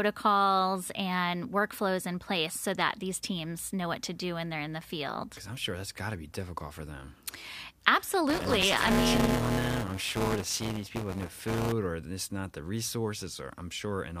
protocols and workflows in place so that these teams know what to do when they're in the field. Because I'm sure that's got to be difficult for them. Absolutely. I mean, on them, I'm sure to see these people with no food or this not the resources, or I'm sure, and